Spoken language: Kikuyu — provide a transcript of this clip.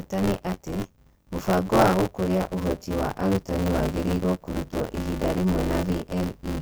bata nĩ atĩ, mũbango wa gũkũria ũhoti wa arutani wagĩrĩirũo kũrutwo ihinda rĩmwe na VLE.